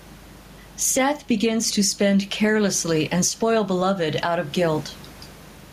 Sethe begins to spend carelessly and spoil Beloved out of guilt.